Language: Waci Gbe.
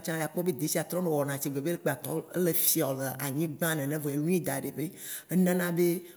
tsã, akpɔ be desia trɔ wɔna sigbe be egba trɔ ele fiɔ le anyigbã nene vɔ elɔe daɖi ƒe. Enana be